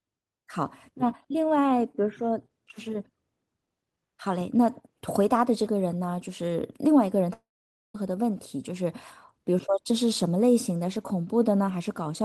那另外，比如说，就是好嘞，那回答的这个人呢，就是另外一个人，他何的问题，就是比如说这是什么类型的，是恐怖的呢，还是搞笑